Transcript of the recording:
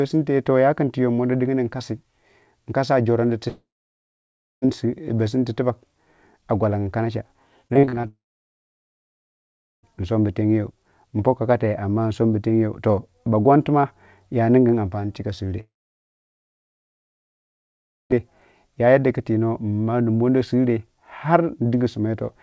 basinte yakun ti wei in mono ding reni inkasi inkasi a jorndi tu sir, basinti tibak a gwalangin kanaca reng kuna msombu teng yeu, mpo kakate ammna insombu teng yeu to bagonti ma yaningui ampani cika sire, yakanda ku mi tonou in mono sire har inding sma yito